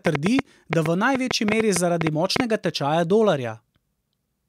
trdi, da v največji meri zaradi močnega tečaja dolarja.